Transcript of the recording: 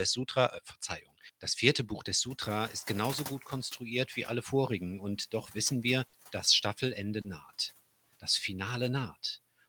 des Sutra, äh, Verzeihung, das vierte Buch des Sutra ist genauso gut konstruiert wie alle vorigen und doch wissen wir, das Staffelende naht. Das Finale naht.